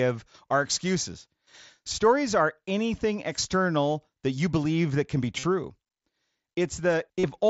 give are excuses. Stories are anything external that you believe that can be true. It's the if